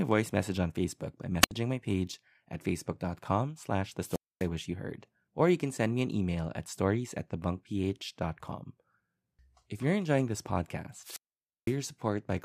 a voice message on Facebook by messaging my page at facebook.com slash the wish you heard or you can send me an email at stories at thebunkph.com. If you're enjoying this podcast, your support by